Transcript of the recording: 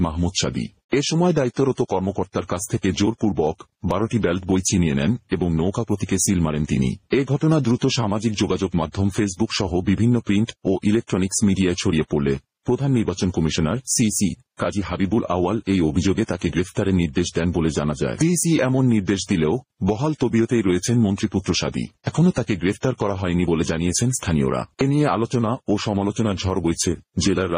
মাহমুদ সাদী এ সময় দায়িত্বরত কর্মকর্তার কাছ থেকে জোরপূর্বক বারোটি বেল্ট বই ছিনিয়ে নেন এবং নৌকা প্রতীকে সিল মারেন তিনি এ ঘটনা দ্রুত সামাজিক যোগাযোগ মাধ্যম ফেসবুক সহ বিভিন্ন প্রিন্ট ও ইলেকট্রনিক্স মিডিয়ায় ছড়িয়ে পড়লে প্রধান নির্বাচন কমিশনার সিসি কাজী হাবিবুল আওয়াল এই অভিযোগে তাকে গ্রেফতারের নির্দেশ দেন বলে জানা যায় ডিসি এমন নির্দেশ দিলেও বহাল তবিয়তেই রয়েছেন মন্ত্রীপুত্র সাদী এখনও তাকে গ্রেফতার করা হয়নি বলে জানিয়েছেন স্থানীয়রা এ নিয়ে আলোচনা ও সমালোচনা ঝড় বইছে জেলার